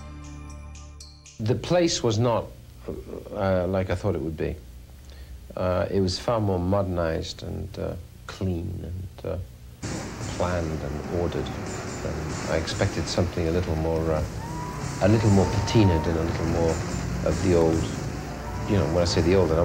The place was not uh, like I thought it would be. Uh, it was far more modernized and uh, clean and uh, planned and ordered. than I expected something a little more, uh, a little more patinaed and a little more of the old. You know, when I say the old, I don't